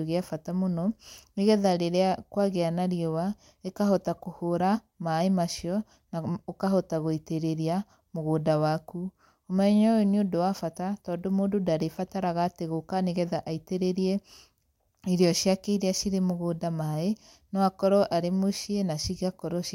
gĩa bata mũno, nĩgetha rĩrĩa kwagĩa na riũa, ĩkahota kũhũra maĩ macio, na ũkahota gũitĩrĩria mũgũnda waku. Ũmenyo ũyũ nĩ ũndũ wa bata, tondũ mũndũ ndarĩbataraga gũka atĩ nĩgetha aitĩrĩrie irio ciake irĩa cirĩ mũgũnda maĩ, no akorwo arĩ mũciĩ na cigakorwo